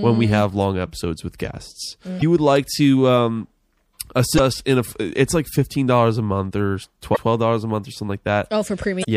when we mm-hmm. have long episodes with guests. Mm-hmm. you would like to um, assist us in a it's like $15 a month or 12 $12 a month or something like that. Oh, for premium? yeah